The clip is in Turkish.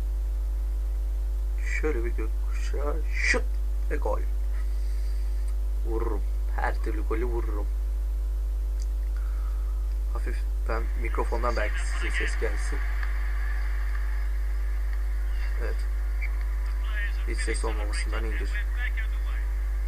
Şöyle bir gökkuşağı şut ve gol. Vururum. Her türlü golü vururum. Hafif ben mikrofondan belki size ses gelsin. hiç ses olmamasından iyidir.